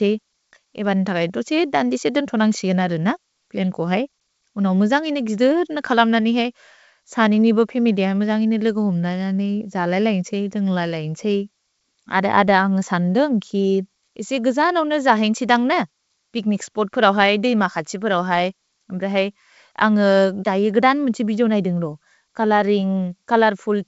त्से। इबन् थग इतो त्से दन्दि सेतन् तोनन्ग् सिगन रन। पिअन् को है। उनवमु जन्गिन गिज्द कलम् ननि है। सनि निपोपे मेदिअ म जन्गिन लगो हुम्दन जनेइ। जलैल इलन्ग् त्से। अद अद अन्ग् सन्दोन्ग् कि। इसे गिजन ओन जहैन् त्से दन्ग् न। पिक्निक् स्पोत् प्रौ है। दिम खत्से प्रौ है। अम्द्र है। अन्ग् दैगदन् मन् त्से बिजो इलन इदुन्ग्रो। Colouring, colourful